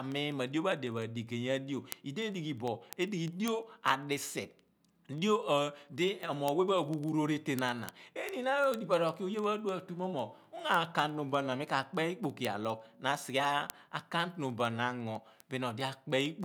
amiin mo a ḏio pho aḏiphe pho adigey a dio idiedighi bo edighi ḏio a diseph, ḏio di omoogh weh pho maeghughu roon neteen a na, eeni na odighi pa ro ki oye maaru mo moor ungo account number ana mo mikakpe ikpoki aloogh. Na a sighe account number na ango bin odi akpe